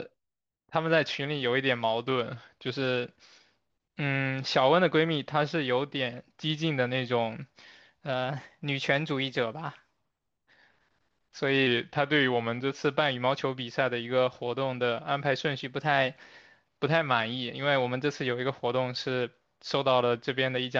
他们在群里有一点矛盾，就是嗯，小温的闺蜜她是有点激进的那种呃女权主义者吧。所以他对于我们这次办羽毛球比赛的一个活动的安排顺序不太不太满意，因为我们这次有一个活动是受到了这边的一